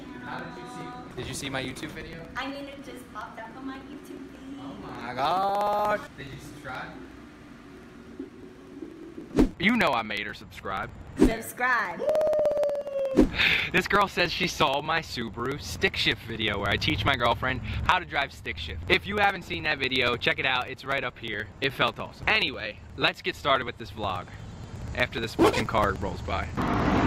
you see my YouTube video? I mean, it just popped up on my YouTube feed. Oh my gosh. Did you subscribe? You know I made her subscribe. Subscribe. This girl says she saw my Subaru stick shift video where I teach my girlfriend how to drive stick shift. If you haven't seen that video, check it out. It's right up here. It felt awesome. Anyway, let's get started with this vlog after this fucking car rolls by.